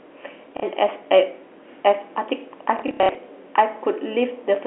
and as an as architect I could lift the